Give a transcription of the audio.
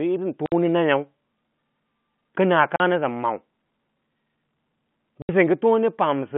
īrín tone nya kəna kaã nəsən mau sengge tone pan sə